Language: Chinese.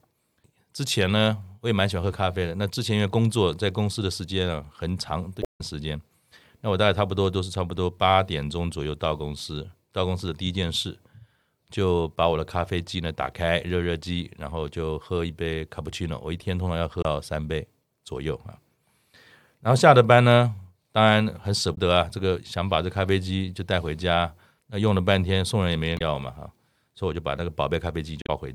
之前呢，我也蛮喜欢喝咖啡的。那之前因为工作在公司的时间啊，很长时间。那我大概差不多都是差不多八点钟左右到公司，到公司的第一件事就把我的咖啡机呢打开热热机，然后就喝一杯 cappuccino。我一天通常要喝到三杯左右啊。然后下的班呢，当然很舍得啊，这个想把这咖啡机就带回家，那用了半天送人也没人要嘛哈，所以我就把那个宝贝咖啡机就抱回